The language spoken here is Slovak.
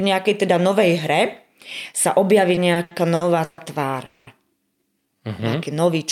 nejakej teda novej hre sa objaví nejaká nová tvár. Uh-huh. Nejaký nový